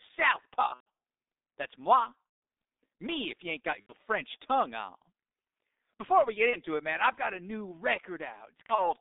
Southpaw. That's moi. Me if you ain't got French tongue on. Before we get into it, man, I've got a new record out. It's called